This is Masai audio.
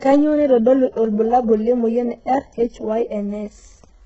kanyio naitodolu olbulabul le moyian e RHYNS?